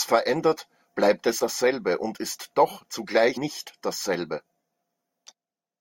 verändert, bleibt es dasselbe und ist doch zugleich nicht dasselbe.